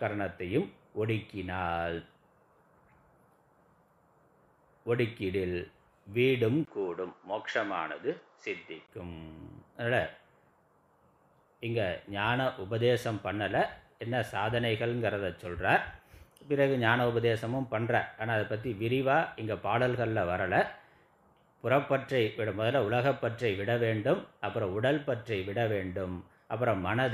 கரணத்தையும் ஒடுக்கினால் ஒடுக்கிடில் வீடும் கூடும் மோட்சமானது சித்திக்கும் அதனால் இங்கே ஞான உபதேசம் பண்ணலை என்ன சாதனைகள்ங்கிறத சொல்கிறார் பிறகு ஞான உபதேசமும் பண்ணுற ஆனால் அதை பற்றி விரிவாக இங்கே பாடல்களில் வரலை புறப்பற்றை விட முதல்ல உலகப்பற்றை விட வேண்டும் அப்புறம் உடல் பற்றை விட வேண்டும் அப்புறம் மனதை